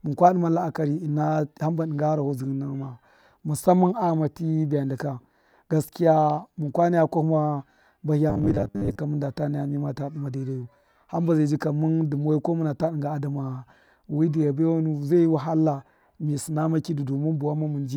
mun kwa dṫma la’akari ṫna hṫmba dṫ dṫnga a gharahozdṫhṫ nama ka musammen a ghame byanda kuni, gakiya mun kwa naya kwahṫma bahi mida tṫre ya ka mun da ta naya mima ta dṫma dadeyu, hamba zai jika mun dumawai muna ta dṫnga adama wi dṫ yabe wanu zaiyi wahala du har na sṫnama kṫdṫ du mun bawan ma mun